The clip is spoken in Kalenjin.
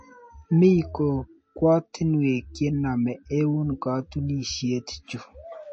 Mi kokwatinwek che name eut katunisyek chu